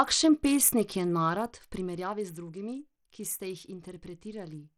Kakšen pesnik je Narat v primerjavi z drugimi, ki ste jih interpretirali?